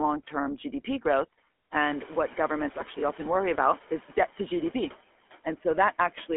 long term GDP growth. And what governments actually often worry about is debt to GDP. And so that actually,